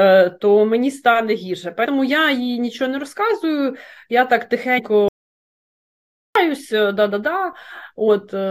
е, то мені стане гірше. Тому я їй нічого не розказую. Я так тихенько посміхаюсь, е, да-да-да. От,